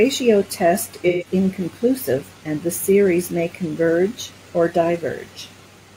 ratio test inconclusive, and the series may converge or diverge.